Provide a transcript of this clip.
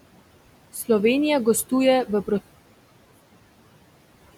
Slovenija gostuje v prostorih Arsenala.